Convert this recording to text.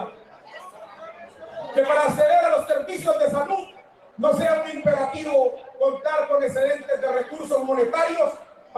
Que para acceder a los servicios de salud no sea un imperativo contar con excedentes de recursos monetarios